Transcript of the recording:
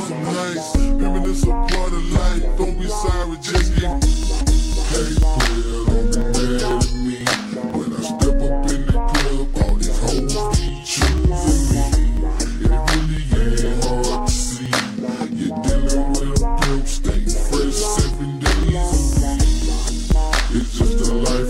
I'm nice. Pimpin' this a part of life. Don't be sorry, just get